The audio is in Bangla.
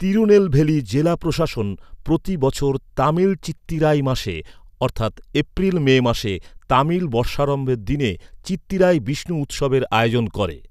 তিরুনেলভেলি জেলা প্রশাসন প্রতি বছর তামিল চিত্তিরাই মাসে অর্থাৎ এপ্রিল মে মাসে, তামিল বর্ষারম্ভের দিনে চিত্তিরাই বিষ্ণু উৎসবের আয়োজন করে।